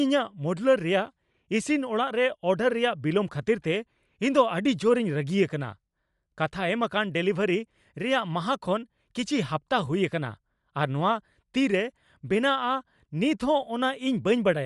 ᱤᱧᱟᱹᱜ ᱢᱳᱰᱩᱞᱟᱨ ᱨᱮᱭᱟᱜ ᱤᱥᱤᱱ ᱚᱲᱟᱜ ᱨᱮ ᱚᱰᱟᱨ ᱨᱮᱭᱟᱜ ᱵᱤᱞᱚᱢ ᱠᱷᱟᱹᱛᱤᱨᱛᱮ ᱤᱧ ᱫᱚ ᱟᱹᱰᱤ ᱡᱳᱨ ᱤᱧ ᱨᱟᱹᱜᱤ ᱟᱠᱟᱱᱟ ᱾ ᱠᱟᱛᱷᱟ ᱮᱢᱟᱠᱟᱱ ᱰᱮᱞᱤᱵᱷᱟᱨᱤ ᱨᱮᱭᱟᱜ ᱢᱟᱦᱟ ᱠᱷᱚᱱ ᱠᱤᱪᱷᱤ ᱦᱟᱯᱛᱟ ᱦᱩᱭ ᱟᱠᱟᱱᱟ, ᱟᱨ ᱱᱚᱣᱟ ᱛᱤᱨᱮ ᱵᱮᱱᱟᱜᱼᱟ ᱱᱤᱛ ᱦᱚᱸ ᱚᱱᱟ ᱤᱧ ᱵᱟᱹᱧ ᱵᱟᱰᱟᱭᱟ